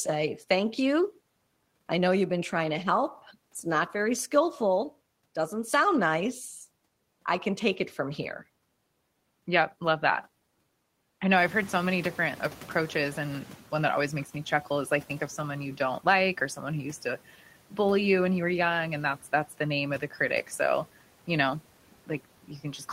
say, Thank you. I know you've been trying to help. It's not very skillful, doesn't sound nice. I can take it from here. Yep, love that. I know I've heard so many different approaches, and one that always makes me chuckle is like think of someone you don't like or someone who used to bully you when you were young, and that's that's the name of the critic. So you know, like you can just